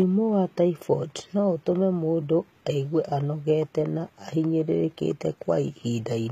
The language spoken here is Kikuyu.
Mũrimũ wa typhoid no ũtũme mũndũ aigue anogete na ahinyĩrĩrĩkite kwa ihinda